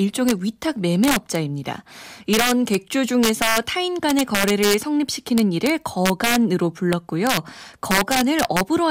일종의 위탁 매매업자입니다. 이런 객주 중에서 타인 간의 거래를 성립시키는 하는 일을 거간으로 불렀고요. 거간을 업으로